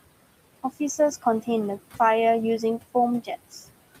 officers contained the fire using foam jets